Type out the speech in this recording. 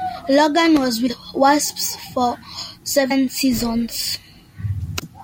Logan was with Wasps for seven seasons.